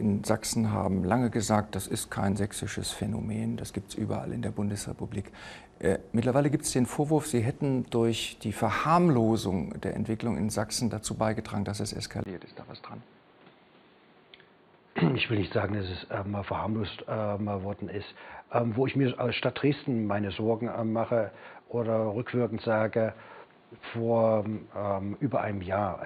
in Sachsen haben lange gesagt, das ist kein sächsisches Phänomen, das gibt es überall in der Bundesrepublik. Äh, mittlerweile gibt es den Vorwurf, Sie hätten durch die Verharmlosung der Entwicklung in Sachsen dazu beigetragen, dass es eskaliert. Ist da was dran? ich will nicht sagen, dass es ähm, verharmlost äh, worden ist. Ähm, wo ich mir aus Stadt Dresden meine Sorgen äh, mache oder rückwirkend sage, vor ähm, über einem Jahr,